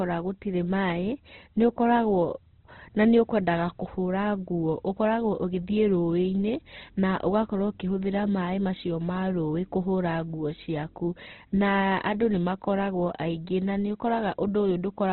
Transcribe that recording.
gũtirĩ maĩ, nĩ ũkoragwo, na nĩ ũkwendaga kũhũra nguo, ũkoragwo ũgĩthiĩ rũĩ-inĩ, na ũgakorwo ũkĩhũthĩra maĩ macio ma rũĩ kũhũra nguo ciaku, na andũ nĩ makoragwo aingĩ, na nĩ ũkoraga ũndũ ũyũ ndũkaragwo